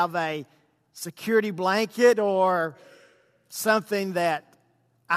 a security blanket or something that I